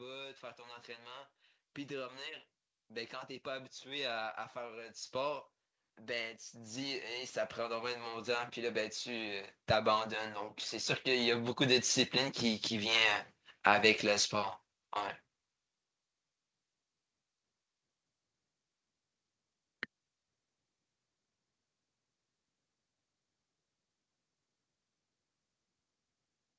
là-bas, de faire ton entraînement, puis de revenir, ben quand t'es pas habitué à, à faire euh, du sport, Ben, tu te dis, hey, ça prend donc bien de mon temps, puis là, ben, tu euh, t'abandonnes. Donc, c'est sûr qu'il y a beaucoup de discipline qui, qui vient euh, avec le sport. Ouais.